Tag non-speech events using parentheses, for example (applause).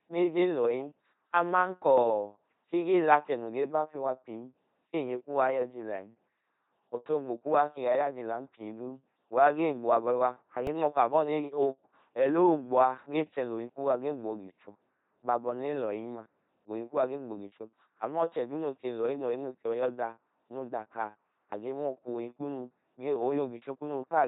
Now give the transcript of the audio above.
neje loyin aman kọọ ke ge l’achẹ noo ge ba p’iyuwa piin eeye kuwa iyajila ẹn ọtu ogbo kuwa ike gaa yajilan pii, duu, uwaa gee gbo abọiwa agee mọọ kabọọ (unintelligible) ẹloogboa gee chẹ loyi kuwa ge gboo gicho gbabo ne loyin ma, oyi kuwa ge gboo gicho ama ọchelll duu no ke lọyi nọyinu ke yọi yọda no dakaa age mọọ k’oyi kunu oyi ogicho kunu kaa